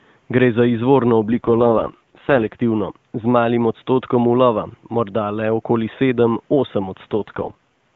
Gre za izvorno obliko lova, selektivno, z malim odstotkom ulova, morda le okoli sedem, osem odstotkov.